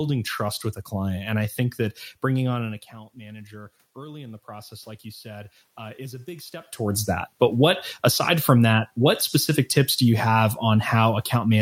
building trust with a client. And I think that bringing on an account manager early in the process, like you said, uh, is a big step towards that. But what, aside from that, what specific tips do you have on how account